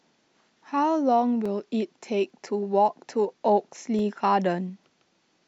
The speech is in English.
how long will it take to walk to Oxley Garden